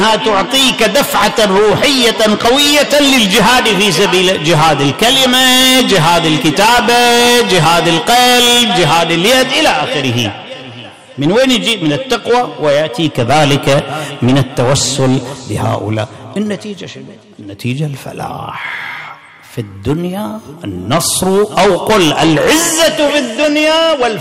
تعطيك دفعه روحيه قويه للجهاد في سبيل جهاد الكلمه، جهاد الكتابه، جهاد القلب، جهاد اليد الى اخره. من وين يجي؟ من التقوى ويأتي كذلك من التوسل لهؤلاء النتيجة شنو؟ النتيجة الفلاح في الدنيا النصر أو قل العزة في الدنيا